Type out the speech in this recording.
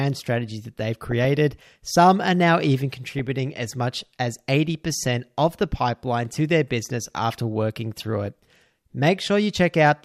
strategies that they've created. Some are now even contributing as much as 80% of the pipeline to their business after working through it. Make sure you check out